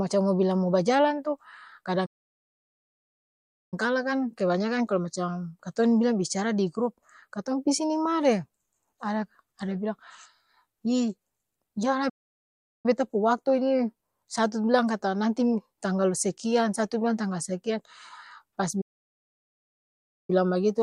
macam mo bilang mo bajalan tu kadang kala kan kebanyakan kalo macam katong ni bilang bicara di grup katong pi sini mari! Ada ada bilang i jang lai beta pung waktu ni satu bilang kata nanti tanggal sekian satu bilang tanggal sekian pas bilang bagitu